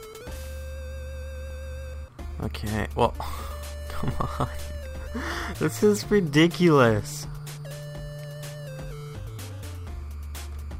Okay, well, come on. this is ridiculous.